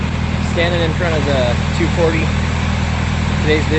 standing in front of the 240. Today's